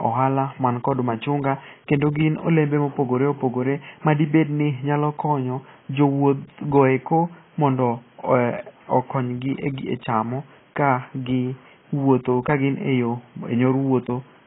ohala mankod machunga. Kendo gin olembe ma opogore opogore madibedni nyalo konyo jowuothgoeko mondo okonygi e chamo kagin e yor wuotho